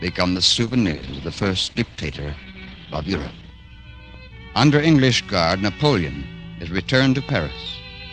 become the souvenirs of the first dictator of Europe. Under English guard, Napoleon is returned to Paris,